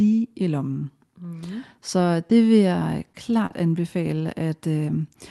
lige i lommen. Mm. Så det vil jeg klart anbefale at, øh,